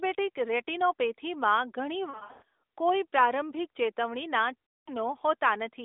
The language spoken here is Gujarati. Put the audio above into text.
ડાયાબિટીક રેટિનોપેથીમાં ઘણીવાર કોઈ પ્રારંભિક ચેતવણીના ચિહ્નો હોતા નથી.